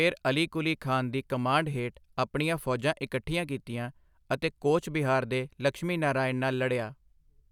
ਫਿਰ ਅਲੀ ਕੁਲੀ ਖਾਨ ਦੀ ਕਮਾਂਡ ਹੇਠ ਆਪਣੀਆਂ ਫੌਜਾਂ ਇਕੱਠੀਆਂ ਕੀਤੀਆਂ ਅਤੇ ਕੋਚ ਬਿਹਾਰ ਦੇ ਲਕਸ਼ਮੀ ਨਾਰਾਇਣ ਨਾਲ ਲੜਿਆ।